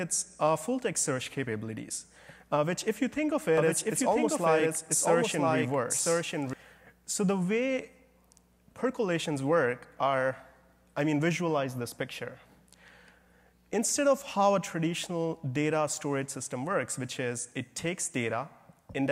its uh, full-text search capabilities uh, which if you think of it, it's, it's almost like search in reverse. So the way percolations work are, I mean, visualize this picture. Instead of how a traditional data storage system works, which is it takes data,